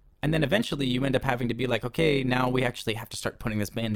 and then eventually you end up having to be like, okay, now we actually have to start putting this band